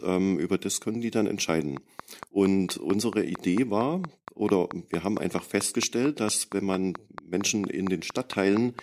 ähm, über das können die dann entscheiden. Und unsere Idee war, oder wir haben einfach festgestellt, dass wenn man Menschen in den Stadtteilen